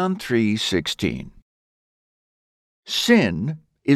3:16. Sin is